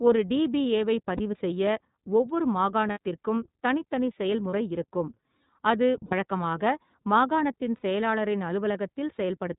ஒரு டி.பி.ஏ.வைப் பதிவு செய்ய ஒவ்வொரு மாகாணத்திற்கும் தனித்தனி செயல்முறை இருக்கும், அது வழக்கமாக மாகாணத்தின் செயலாளரின் அலுவலகத்தில்